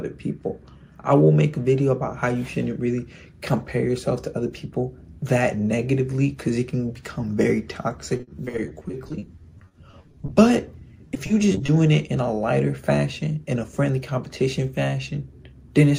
other people. I will make a video about how you shouldn't really compare yourself to other people that negatively because it can become very toxic very quickly. But if you're just doing it in a lighter fashion, in a friendly competition fashion, then it's